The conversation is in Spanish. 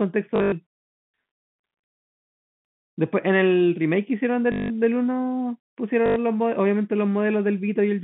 contexto de él. Después, en el remake que hicieron del, del uno pusieron los, mo- obviamente los modelos del Vito y el